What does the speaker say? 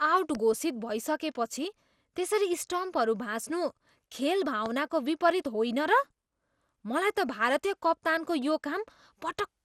Out घोषित भइसकेपछि त्यसरी स्टम्पहरू भाँच्नु खेल भावनाको विपरित होइन र? मलाई त भारतीय कप्तानको यो काम पटक्क